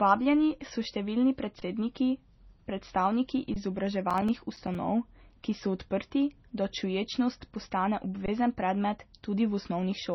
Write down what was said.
Povabljeni so številni predsedniki, predstavniki izobraževalnih ustanov, ki so odprti, da čuječnost postane obvezen predmet tudi v osnovnih